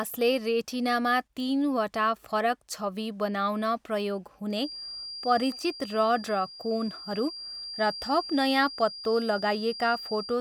रेटिनामा तिनवटा फरक छवि बनाउन प्रयोग हुने परिचित रड र कोनहरू र थप नयाँ पत्तो लगाइएका